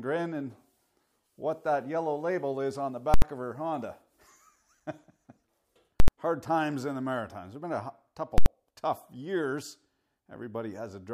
grin and what that yellow label is on the back of her Honda. Hard times in the Maritimes. It's been a couple tough years. Everybody has a